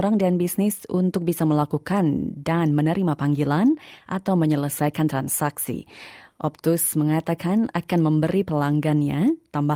orang dan bisnis untuk bisa melakukan dan menerima panggilan atau menyelesaikan transaksi. Optus mengatakan akan memberi pelanggannya tambahan